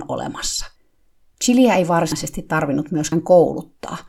olemassa. Chilia ei varsinaisesti tarvinnut myöskään kouluttaa.